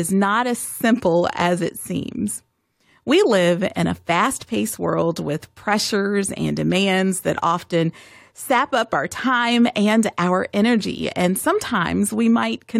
not as simple as it seems. We live in a fast paced world with pressures and demands that often sap up our time and our energy. And sometimes we might